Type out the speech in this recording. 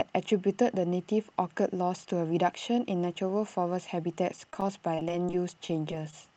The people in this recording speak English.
attributed the native orchid's loss to A reduction in natural forest habitats caused by land use changes